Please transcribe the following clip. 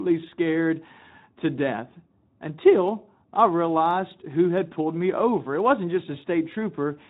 scared to death until I realized who had pulled me over. It wasn't just a state trooper,